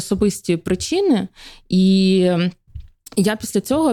особисті причини, і я після цього